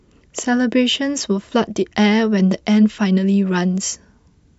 celebrations will flood the air when the end finally runs